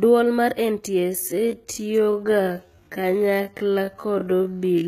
Duol mar NTSA tiyoga kanyakla kod obila